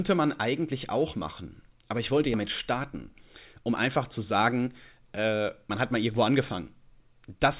man eigentlich auch machen. Aber ich wollte jetzt damit starten, um einfach zu sagen, äh, man hat mal irgendwo angefangen. Dass